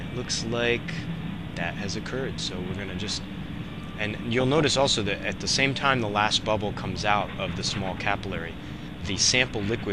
it looks like that has occurred. So we're going to just, and you'll notice also that at the same time the last bubble comes out of the small capillary, the sample liquid